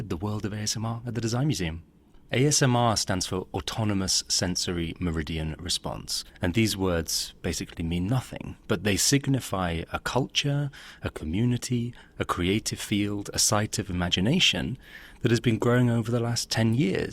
the world of ASMR at the Design Museum. ASMR stands for Autonomous Sensory Meridian Response, and these words basically mean nothing, but they signify a culture, a community, a creative field, a site of imagination that has been growing over the last 10 years.